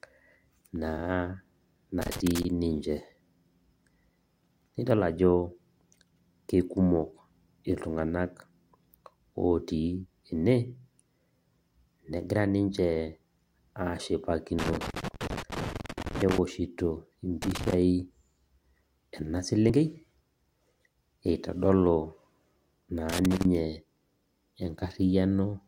naa natii ninche , nidol ajo kekumok iltunganak otii ene negira ninche ashipakino, neoshito impishai enaselenkei itodolu naa ninye enkariano